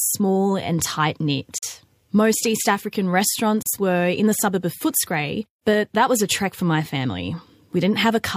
small and tight knit. Most East African restaurants were in the suburb of Footscray, but that was a trek for my family. We didn't have a